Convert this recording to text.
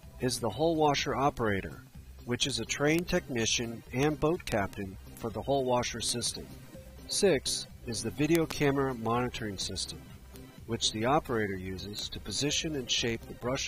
is the hull washer operator, which is a trained technician and boat captain for the hull washer system. Six is the video camera monitoring system, which the operator uses to position and shape the brush